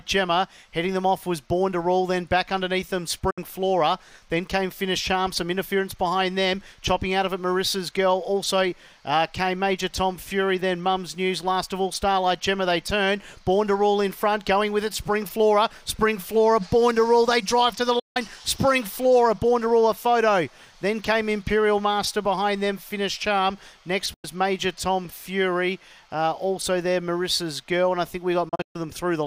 Gemma. Heading them off was Born to Rule, then back underneath them, Spring Flora. Then came Finish Charm, some interference behind them. Chopping out of it, Marissa's Girl. Also uh, came Major Tom Fury, then Mum's News. Last of all, Starlight Gemma, they turn. Born to Rule in front, going with it, Spring Flora. Spring Flora, Born to Rule, they drive to the line. Spring Flora, Born to Rule, a photo. Then came Imperial Master behind them, Finish Charm. Next was Major Tom Fury. Uh, also there, Marissa's Girl. And I think we got most of them through the